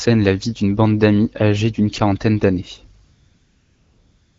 scène la vie d'une bande d'amis âgés d'une quarantaine d'années.